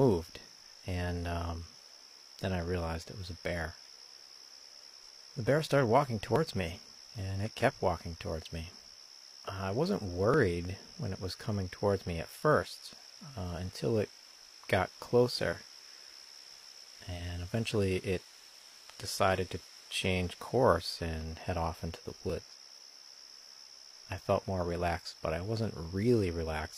moved, and um, then I realized it was a bear. The bear started walking towards me, and it kept walking towards me. I wasn't worried when it was coming towards me at first, uh, until it got closer. And eventually it decided to change course and head off into the woods. I felt more relaxed, but I wasn't really relaxed